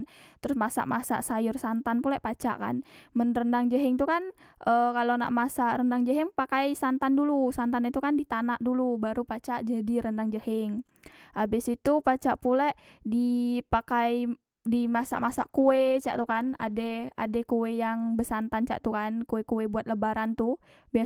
teros masak masak sayor santan pulek pacak kan men rendang jeheng tu kan e kalo nak masak rendang jeheng pakai santan dulu santan e tu kan di tanam dulu baru pacak jadi rendang jeheng abis itu pacak pulek di pakai di masak masak kue cak tu kan ade ade kue yang besantan cak tu kan kue buat lebaran tu biaso